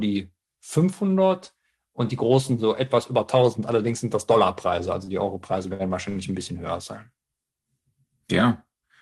die 500 und die großen so etwas über 1000. Allerdings sind das Dollarpreise, also die Europreise werden wahrscheinlich ein bisschen höher sein. Ja,